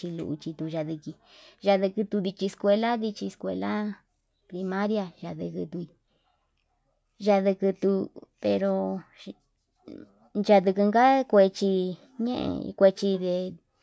chiluu tuu ndadiki aydiki tuu escuela ndichi escuela primaria yadikitu, yandikitu pero yandukuka kuechi ñe'e kuechi ndee